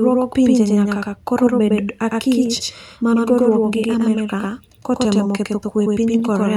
riwruog pinje nyaka koro bed akich mar goruok gi Amerika kotemo ketho kwe epiny Korea